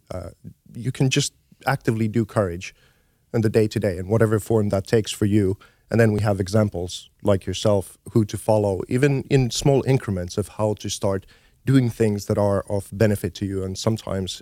Uh, you can just actively do courage in the day to day in whatever form that takes for you. And then we have examples like yourself who to follow, even in small increments of how to start doing things that are of benefit to you. And sometimes